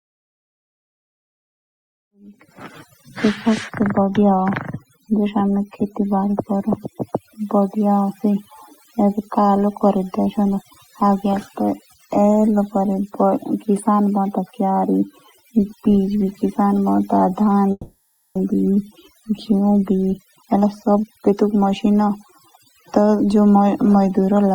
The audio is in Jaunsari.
जो बारात मुझ जो प्रोद्यगिक बी एच। तो सबसे बढ़िया। जेसी हमें खेती बड़ी करु। तबे आगे किसान सब कुछ बाओ ता। एबे